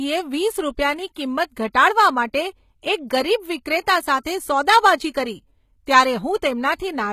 વીસ રૂપિયાની કિંમત ઘટાડવા માટે એક ગરીબ વિક્રેતા સાથે સોદાબાજી કરી ત્યારે હું તેમનાથી